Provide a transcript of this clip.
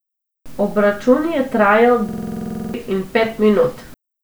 Obračun je trajal in pet minut.